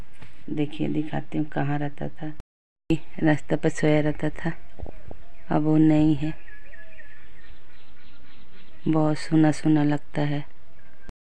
देखिए दिखाती हूँ कहाँ रहता था रास्ता पर सोया रहता था अब वो नहीं है बहुत सुना सुना लगता है